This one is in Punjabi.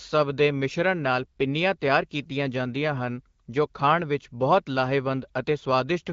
ਸਭ ਦੇ ਮਿਸ਼ਰਨ ਨਾਲ਼ ਪਿੰਨੀਆਂ ਤਿਆਰ ਕੀਤੀਆਂ ਜਾਂਦੀਆਂ ਹਨ ਜੋ ਖਾਣ ਵਿੱਚ ਬਹੁਤ ਲਾਹੇਵੰਦ ਅਤੇ ਸਵਾਦਿਸ਼ਟ